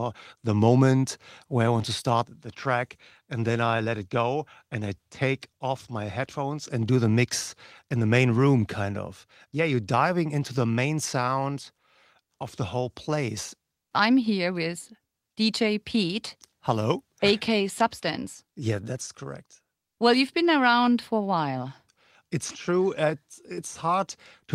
the moment where I want to start the track, and then I let it go and I take off my headphones and do the mix in the main room, kind of. Yeah, you're diving into the main sound of the whole place. I'm here with DJ Pete. Hello. AK Substance. Yeah, that's correct. Well, you've been around for a while it's true. It's, it's hard to